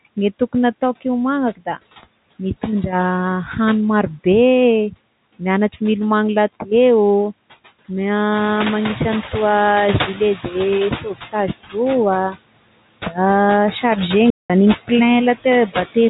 ny tokony ataoko ihomagnako da mitondra hagny maro be, mianatry milomagno lahateo, manisy an'itoa gilet de sauvetage toa, da sargegny da igny plein lahateo batery